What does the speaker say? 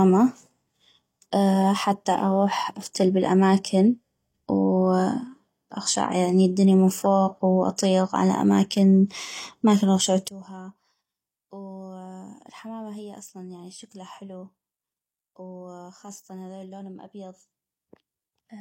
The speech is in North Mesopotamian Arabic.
حتى اغوح افتل بالأماكن و اغشع يعني الدني من فوق واطيغ على اماكن ما كن غشعتوها والحمامة هي اصلا شكلا حلو وخاصة هذولي تلي لونم ابيض